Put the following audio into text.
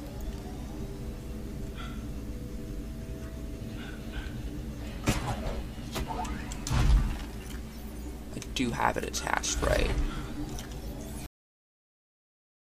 do have it attached, right?